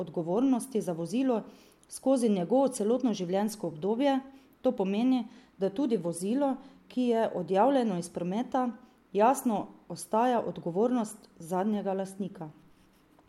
odgovornosti za vozilo skozi njegovo celotno življenjsko obdobje, to pomeni, da tudi vozilo, ki je odjavljeno iz prometa, jasno ostaja odgovornost zadnjega lastnika.